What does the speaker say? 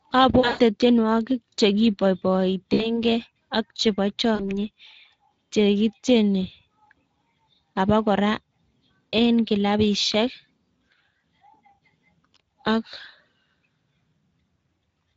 Abwotee tionwogiik chekiboiboiten keey ak chebo chomiet chekitiene abakora eng kilabisiek